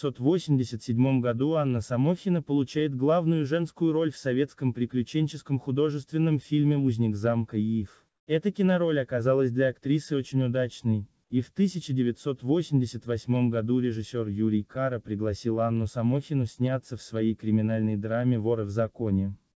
1987 году Анна Самохина получает главную женскую роль в советском приключенческом художественном фильме «Узник замка Иев». Эта кинороль оказалась для актрисы очень удачной, и в 1988 году режиссер Юрий Кара пригласил Анну Самохину сняться в своей криминальной драме «Воры в законе».